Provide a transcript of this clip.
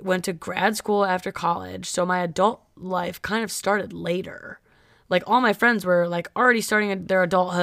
went to grad school after college, so my adult life kind of started later. Like all my friends were like already starting their adulthood,